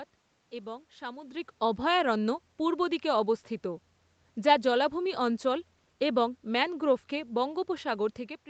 এবং সামুদ্রিক অভয়ারণ্য পূর্বদিকে অবস্থিত, যা জলাভূমি অঞ্চল এবং ম্যানগ্রোভকে বঙ্গোপসাগর থেকে